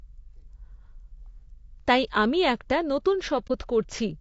তাই আমি একটা নতুন শপথ করছি।